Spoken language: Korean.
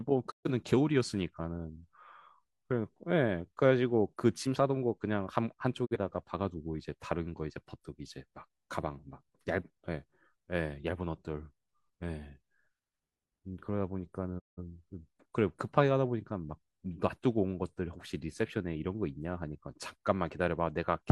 일본 그때는 겨울이었으니까는 그래, 예, 그래가지고 그 짐 싸던 거 그냥 한, 한쪽에다가 박아두고 이제 다른 거 이제 퍼뜩 이제 막 가방 막 얇, 예, 예, 얇은 옷들, 예, 음, 그러다 보니까는 그- 그래 급하게 가다 보니까 막 놔두고 온 것들 혹시 리셉션에 이런 거 있냐 하니까 잠깐만 기다려봐 내가